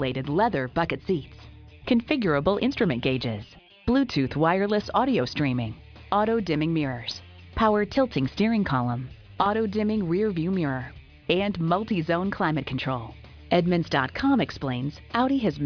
leather bucket seats, configurable instrument gauges, Bluetooth wireless audio streaming, auto dimming mirrors, power tilting steering column, auto-dimming rear view mirror, and multi-zone climate control. Edmunds.com explains Audi has